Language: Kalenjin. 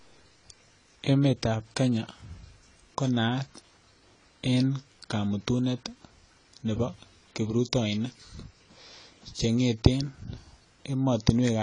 Emetab Kenya ko naat en kamutunet nebo kiprutoinik cheng'eten emotinwek